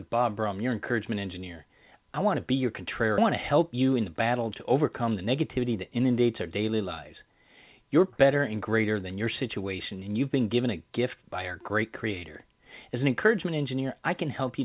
is Bob Brum, your encouragement engineer. I want to be your contrarian. want to help you in the battle to overcome the negativity that inundates our daily lives. You're better and greater than your situation, and you've been given a gift by our great Creator. As an encouragement engineer, I can help you